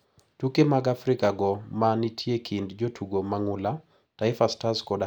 Tuke mag Afrika go ma nitie e kind jotugo mang`ula Taifa Stars kod